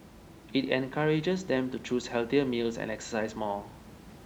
it encourages them to choose healthier meals and exercise more